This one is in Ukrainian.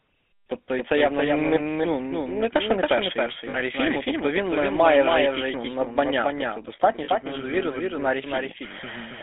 Тобто, і це явно не ну, не те, що не перший його сценарій фільму. Тобто він має вже якісь ну, надбання, тобто достатньо, щоб йому uh-huh. довірили сценарій фільму.